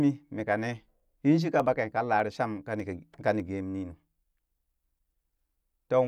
mika nee, yinshika ɓake kan lare sham ka ni ka kani geem ninu, too